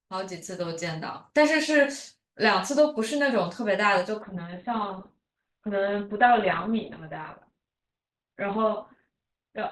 好几次都见到，但是是两次都不是那种特别大的，就可能像可能不到两米那么大吧。然后，然